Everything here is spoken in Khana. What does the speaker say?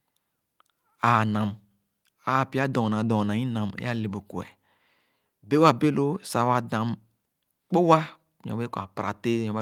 ãã nam, ãã pya dɔna dɔna inam ẽ ale bu kueh, be wa bè lõõ sa wa dam, kpo wa nɔ bẽẽkɔ ã paratee, nɔ